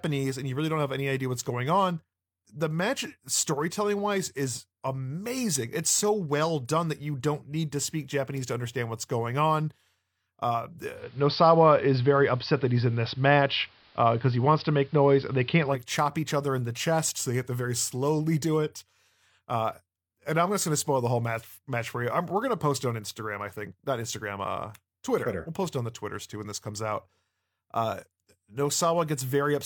Japanese, and you really don't have any idea what's going on, the match storytelling wise is amazing. It's so well done that you don't need to speak Japanese to understand what's going on. Uh, Nosawa is very upset that he's in this match because uh, he wants to make noise and they can't like chop each other in the chest so they have to very slowly do it uh, and i'm just going to spoil the whole match match for you I'm, we're going to post on instagram i think not instagram uh, twitter. twitter. we'll post on the twitters too when this comes out uh, nosawa gets very